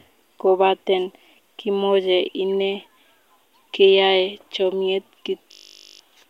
kopaten kimoche ine keyai chomiet kityok.